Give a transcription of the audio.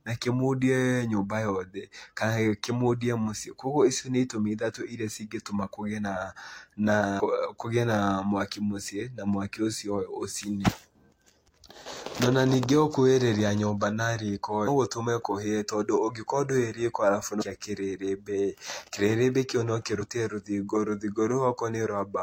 na kĩmundie nyũmba yothe kana kĩmundie mũciĩ, koguo icio nĩ itũmi ithatũ iria cigĩtũma kũgĩe naa naa kũgĩe naa mwaki mũciĩ na mwaki ũcio ũcine. Na, ona ningĩ gũkuhĩrĩria nyũmba na riko-ĩ gũtũme kũhĩe, tondũ ũngĩkorwo ndũĩ riko arabu nĩwakia kĩrĩrĩmbĩ-ĩ, kĩrĩrĩmbĩ kĩu no kĩhurutie rũthingo, rũthingo rũu okorwo nĩ rwa